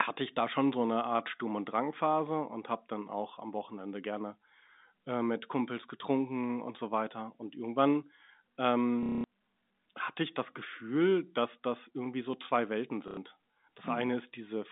hatte ich da schon so eine Art Sturm- und Drangphase und habe dann auch am Wochenende gerne äh, mit Kumpels getrunken und so weiter. Und irgendwann ähm, hatte ich das Gefühl, dass das irgendwie so zwei Welten sind. Das mhm. eine ist diese